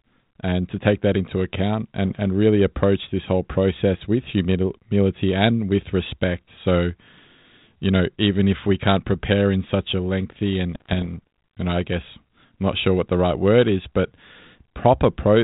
and to take that into account and, and really approach this whole process with humility and with respect. So you know, even if we can't prepare in such a lengthy and and and I guess I'm not sure what the right word is, but proper pro-